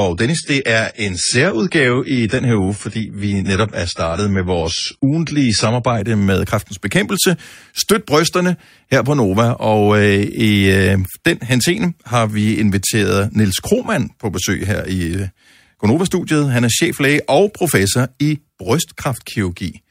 og Dennis. Det er en særudgave i den her uge, fordi vi netop er startet med vores ugentlige samarbejde med Kræftens Bekæmpelse. Støt brysterne her på Nova, og øh, i øh, den henseende har vi inviteret Niels Kromand på besøg her i øh, Gonova-studiet. Han er cheflæge og professor i brystkræftkirurgi.